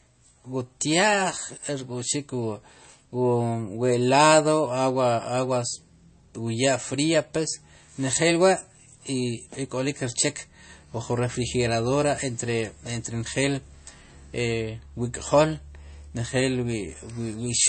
wu tya'j ek'u'xik wu eladas aguas wu ya' fria pues njel wa' ik'olik rchek wu jun refrigeradora entre njeel wu ik'jool njel wi